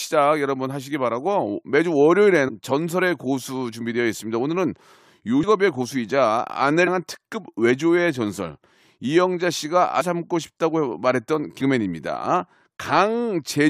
시작 여러분 하시기 바라고 매주 월요일에는 전설의 고수 준비되어 있습니다. 오늘은 요식업의 고수이자 아내를 향한 특급 외조의 전설 이영자 씨가 삼고 싶다고 말했던 개그맨입니다. 강재준